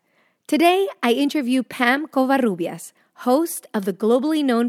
Today, I interview Pam Covarrubias, host of the globally known